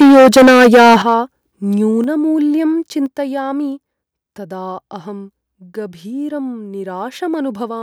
सेवानिवृत्तियोजनायाः न्यूनमूल्यं चिन्तयामि तदा अहं गभीरं निराशं अनुभवामि।